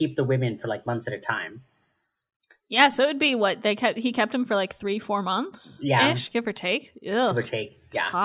keep the women for like months at a time yeah so it'd be what they kept he kept them for like three four months yeah give or take Ugh. give or take yeah